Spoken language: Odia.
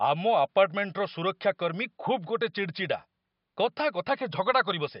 ଆମ ଆପାର୍ଟମେଣ୍ଟର ସୁରକ୍ଷାକର୍ମୀ ଖୁବ୍ ଗୋଟେ ଚିଡ଼ଚିଡ଼ା, କଥା କଥାକେ ଝଗଡ଼ା କରିବସେ।